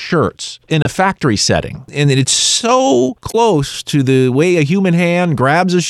shirts in a factory setting. And it's so close to the way a human hand grabs a